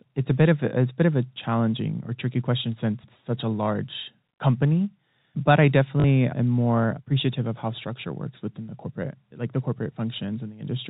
It's a bit of a, it's a bit of a challenging or tricky question since it's such a large company. But I definitely am more appreciative of how structure works within the corporate, like the corporate functions and the industry